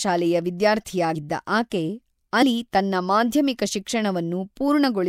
ಪ್ರೌಢಶಾಲೆಯ ವಿದ್ಯಾರ್ಥಿಯಾಗಿದ್ದ ಆಕೆ ಅಲ್ಲಿ ತನ್ನ ಮಾಧ್ಯಮಿಕ ಶಿಕ್ಷಣವನ್ನು ಪೂರ್ಣಗೊಳಿಸಿದರು.